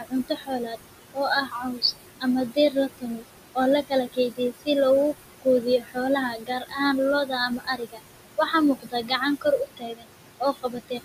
cunto xoolaad oo ah caws ama dhir la tumay oo la kaydiyay si loogu quudiyo xoolaha, gaar ahaan lo’da ama ariga. Waxa muuqda. Gacan kor u taagan oo qabatay